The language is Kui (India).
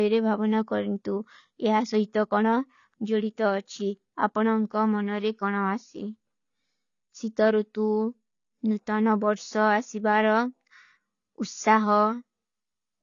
ଭାଵନା କରେଂ ତୁ, ଯହାଁ ସହୀ ତୋ କାନା ଜୋଲୀ ତୋ ଅଚ୍ଛୀ, ଆପନା ଉନକା ମନାରେ କାନା ହାସୀ। ସିତର ଉତୂ, ନୁତାନା ବର୍ସା ହାସୀ ବାରା, ଉସ୍ସାହା,